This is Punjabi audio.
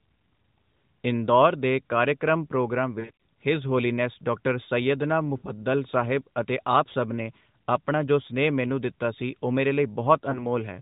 ਇੰਦੌਰ ਦੇ ਕਾਰਯਕ੍ਰਮ ਪ੍ਰੋਗਰਾਮ ਵਿੱਚ his holiness Dr. Syedna Mufaddal Saheb ਅਤੇ ਆਪ ਸਭ ਨੇ ਆਪਣਾ ਜੋ ਸਨੇਹ ਮੈਨੂੰ ਦਿੱਤਾ ਸੀ, ਉਹ ਮੇਰੇ ਲਈ ਬਹੁਤ ਅਨਮੋਲ ਹੈ।